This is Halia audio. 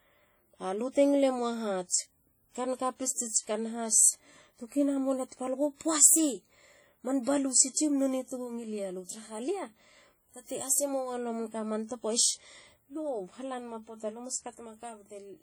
Alu te ngilemou ats kankopis tsiats kanha? Sshhh. two kina moni a topo. Alugo pua sei. Man balus i tsiom nonei tego ngil ia lu. Taraha lia puata te ase mowa lua manka man topo. ssshhhh. lo halanema poata. lo mas katoma ka ba te